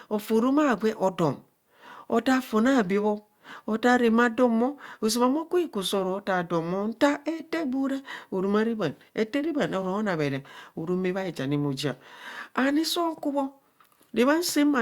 ofi orom agwe otom otaa fon abee bho, otaa ramaadon bho ozama ame okuhiku soro taa don bho nta ete gwo raa orom araa bhaam ete rabhan oro namere oro mee bhajami mo jiega ani sokubho, rabhaan saam